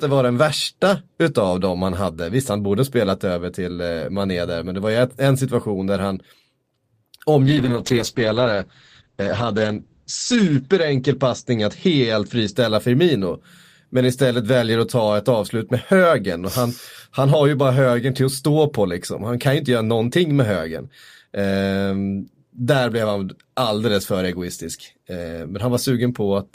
inte var den värsta utav dem han hade. Visst, han borde spelat över till eh, Mané där, men det var ju en situation där han omgiven av tre spelare eh, hade en superenkel passning att helt friställa Firmino. Men istället väljer att ta ett avslut med högen. Och han, han har ju bara högen till att stå på liksom. Han kan ju inte göra någonting med högen. Eh, där blev han alldeles för egoistisk. Eh, men han var sugen på att